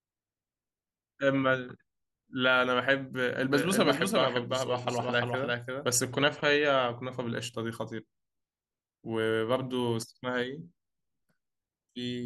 أما لا أنا بحب البسبوسة بحبها برضه الصراحة لوحدها كده بس الكنافة هي كنافة بالقشطة دي خطيرة وبرضه اسمها إيه